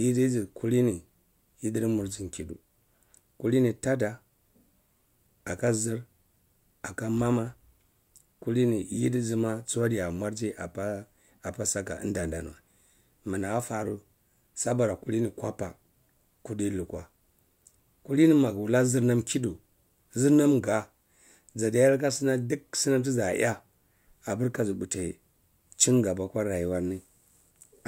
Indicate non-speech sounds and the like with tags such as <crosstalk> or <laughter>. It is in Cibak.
yidizi kulini yidinmur sukudi kulini tada aka zir aka mama kulini yidizi masadiya muji appa sakand ana niwa mina faru sabar <unintelligible> zinam khidi zir nam nga zadiaka diksimma tizayeh apir kagi puti chingaba akwa rayuwarni